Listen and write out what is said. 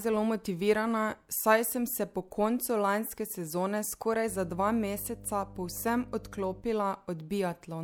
zelo motivirana, saj sem se po koncu lanske sezone skoraj za dva meseca povsem odklopila od biatlona.